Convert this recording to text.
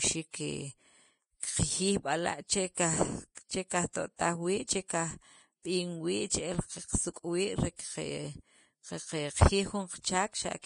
rajawxiik he qaqjiyij b'ala' che kaj kajto'taj wii', che qajb'in wii', che'el qaqsuk' wii' re qaqe qajiyij jun qachaak xa'